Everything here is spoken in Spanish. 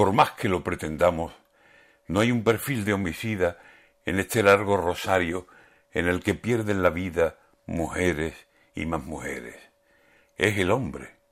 Por más que lo pretendamos, no hay un perfil de homicida en este largo rosario en el que pierden la vida mujeres y más mujeres. Es el hombre